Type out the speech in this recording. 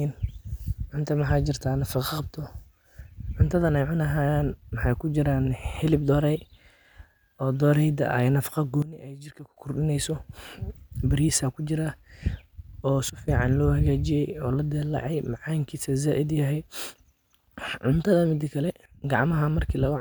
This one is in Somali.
cunto nafaco qabto. Taan cunayaan hilib dhooro ku jira oo nafaco gooni leh, bariis ku jira si fiican loo diyaariyey, macaan badan. Markii gacan lagu